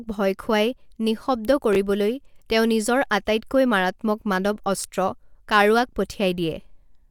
ভয় খুৱাই নিঃশব্দ কৰিবলৈ তেওঁ নিজৰ আটাইতকৈ মাৰাত্মক মানৱ অস্ত্ৰ কাৰুৱাক পঠিয়াই দিয়ে।